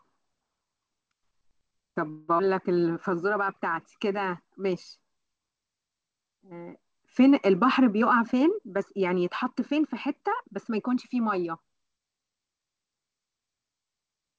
طب اقول لك الفزورة بقى بتاعتي كده ماشي آه فين البحر بيقع فين بس يعني يتحط فين في حتة بس ما يكونش فيه مية